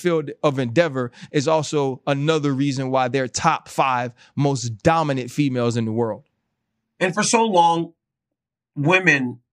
field of endeavor is also another reason why they're top five most dominant females in the world. And for so long, women